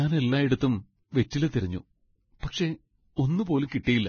ഞാൻ എല്ലായിടത്തും വെറ്റില തിരഞ്ഞു, പക്ഷേ ഒന്നു പോലും കിട്ടിയില്ല.